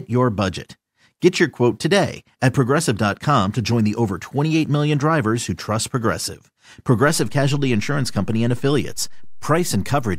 your budget. Get your quote today at progressive.com to join the over 28 million drivers who trust Progressive. Progressive Casualty Insurance Company and Affiliates. Price and coverage